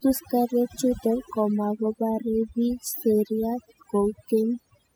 Betuskarihiek chutok komakoparei piiich seriat kou keny